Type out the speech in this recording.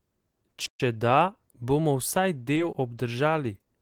Če da, bomo vsaj del obdržali?